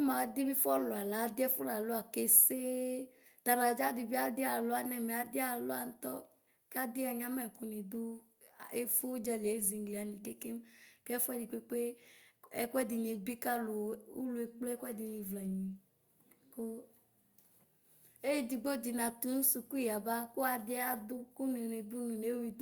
adibi ƒɔlʋa la adi ƒɔnalʋa kesee tanadza dibi adi alua nɛmɛ adialʋa ntɔ kadi anyama ɛkʋni dʋ eƒo ʋdzali aye ʒingli wani kekem kɛƒʋɛni kpekpe ɛkʋɛdini ebi kalʋ ʋlʋ ekpe ɛkʋɛdini ʋlanyi kʋ eyedigbo di natʋ nʋ sʋkʋ yaba kʋ adi adʋ kʋ nɔne bʋnʋ newi